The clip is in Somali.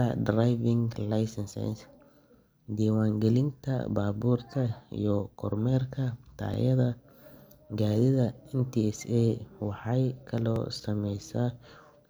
driving licenses, diiwaangelinta baabuurta, iyo kormeerka tayada gaadiidka. NTSA waxay kaloo samaysaa